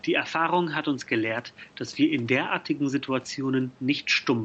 Die Erfahrung hat uns gelehrt, dass wir in derartigen Situationen nicht stumm